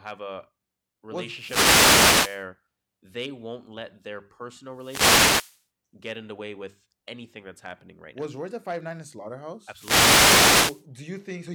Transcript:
have a relationship well, to a point where they won't let their personal relationship get in the way with anything that's happening right was now. Was Royce at five nine in Slaughterhouse? Absolutely. So do you think so?